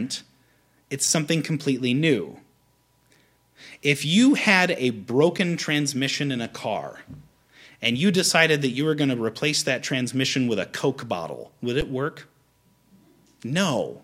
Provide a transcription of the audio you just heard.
it's something completely new. If you had a broken transmission in a car and you decided that you were going to replace that transmission with a Coke bottle, would it work? No.